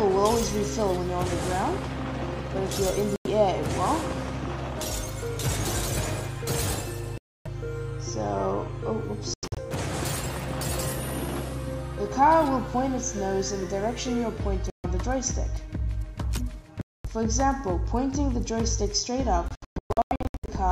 will always refill when you're on the ground, but if you're in the air, it won't. So, oh, oops. The car will point its nose in the direction you're pointing on the joystick. For example, pointing the joystick straight up will orient the car